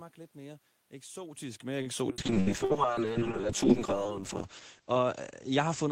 lidt mere eksotisk, mere eksotisk end det i forvejen er nu, når der er 1000 grader udenfor. Og øh, jeg har fundet